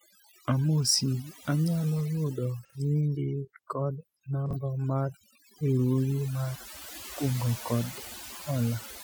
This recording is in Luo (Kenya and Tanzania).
amosi, anyalo yudo nyingi kod namba mar riwruogi mar kungo kod hola ?